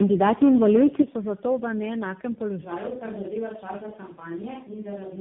Kandidati in volivci so zato v neenakem položaju, kar zadeva čas za kampanje in za